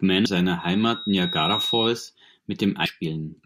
Manno seiner Heimat Niagara Falls mit dem Eishockeyspielen.